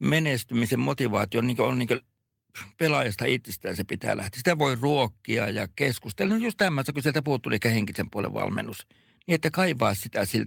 menestymisen motivaatio on, niin on niin pelaajasta itsestään se pitää lähteä. Sitä voi ruokkia ja keskustella. No just tämmöistä, kun sieltä puuttuu ehkä henkisen puolen valmennus, niin että kaivaa sitä siltä